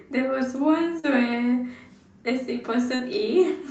there was once where there's a person A